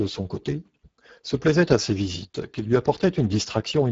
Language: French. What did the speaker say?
de son côté, se plaisait à ces visites, qui lui apportaient une distraction